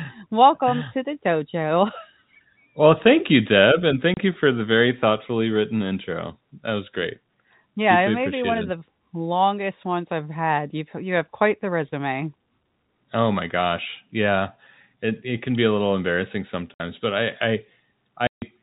Welcome to the dojo. Well, thank you, Deb, and thank you for the very thoughtfully written intro. That was great. Yeah, Deeply it may be one of the longest ones I've had. You've you have quite the resume. Oh my gosh. Yeah. It it can be a little embarrassing sometimes, but I I I